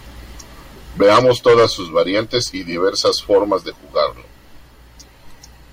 Veamos todas sus variantes y diversas formas de jugarlo.